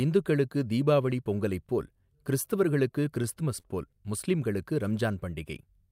இந்துக்களுக்கு தீபாவளி பொங்கலைப் போல் கிறிஸ்துவர்களுக்கு கிறிஸ்துமஸ் போல் முஸ்லிம்களுக்கு ரம்ஜான் பண்டிகை.